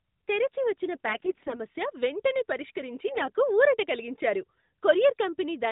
తెరిచి వచ్చిన ప్యాకేజ్ సమస్య వెంటనే పరిష్కరించి నాకు ఊరట కలిగించారు. Courier company